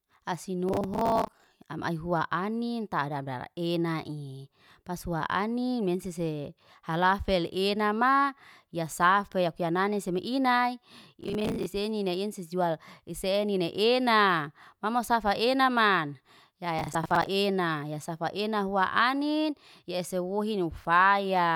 asinohok am ay huwa anin, tara dara enai. Pasuwa anin mensese halafel inama, ya safe ya kuyanane semi inai. Yu mensese inina insi jual isenina ena. Mamosafe ena man, ya ya safe ena, ya safe en huwa anin, ya ese wuhi nufaya.